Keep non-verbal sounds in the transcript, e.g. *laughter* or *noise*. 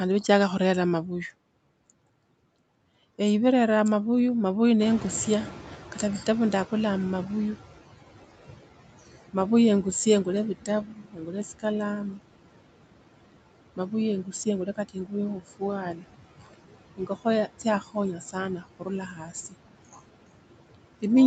khandi vichakha kulera mabuyu. *hesitation* Ephirera mabuyu mabuyu nengusia, kata vitabu nda kulakhanga mu mabuyu, mabuyu enghusie khule vitabu, enghule chikalamu, mabuyu enghusie khula katinguye ifuala, ingokho yatyakhonya sana khurila asi. Viminywi